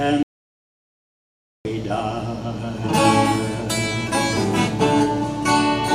and we die.